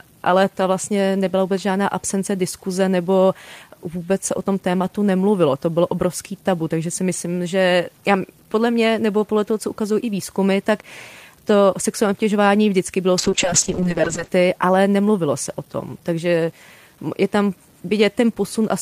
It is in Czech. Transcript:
ale ta vlastně nebyla vůbec žádná absence diskuze nebo vůbec se o tom tématu nemluvilo. To bylo obrovský tabu, takže si myslím, že já podle mě, nebo podle toho, co ukazují i výzkumy, tak to sexuální obtěžování vždycky bylo součástí univerzity, ale nemluvilo se o tom. Takže je tam vidět ten posun